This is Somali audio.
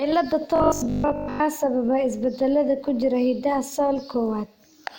cilada Townes Brocks waxaa sababa isbeddellada ku jira hiddaha SALL kowaad.